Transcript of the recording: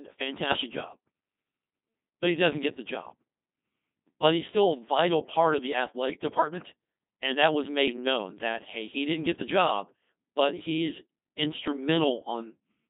a fantastic job. But he doesn't get the job. But he's still a vital part of the athletic department. And that was made known that, hey, he didn't get the job, but he's instrumental on